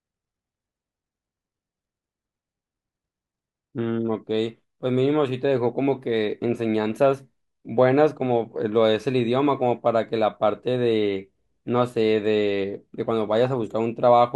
Mm, ok, pues mínimo sí te dejó como que enseñanzas buenas como eh, lo es el idioma, como para que la parte de, no sé, de, de cuando vayas a buscar un trabajo